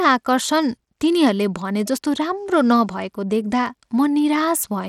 आकर्षण तिनीहरूले भने जस्तो राम्रो नभएको देख्दा म निराश भएँ।